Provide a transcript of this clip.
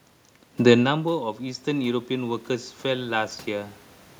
the number of Eastern European workers fell last year